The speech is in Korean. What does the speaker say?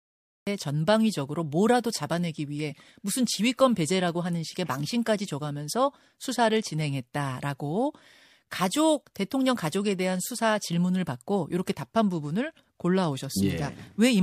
처가에 대해 전방위적으로 뭐라도 잡아내기 위해 무슨 지휘권 배제라고 하는 식의 망신까지 줘가면서 수사를 진행했다라고 가족 대통령 가족에 대한 수사 질문을 받고 이렇게 답한 부분을 골라오셨습니다. 예. 왜이